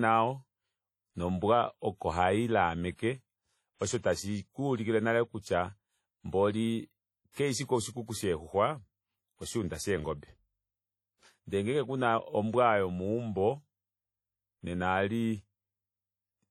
oo nombwa oko hailaameka osho tashi kuulikile nale kutya mboli kashishi koshikuku sheexuxwa oko shuunda sheengobe ndee ngenge kuna ombwa oyo meumbo nena eli